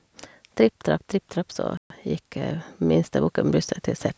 Tripp trapp, tripp trapp, så gikk minste bukken Bruse til